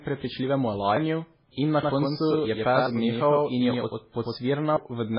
prepričljivemu lajanju in na koncu je pes odnehal in jo pocvirnal v